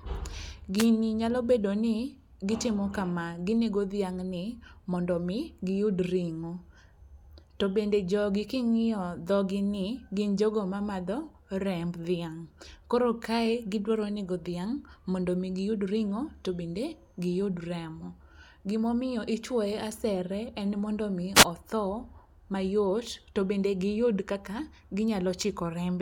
Gini nyalo bedo ni gitimo kama, ginego dhiang'ni mondo omi giyud ring'o. To bende jogi king'iyo dhogini gin jogo mamadho remb dhiang'. Koro kae gidwaro nego dhiang' mondo omi giyud ring'o to bende remo. Gimomiyo ichwoye asere en mondo momi otho mayot to bende giyud kaka ginyalo chjiko rembe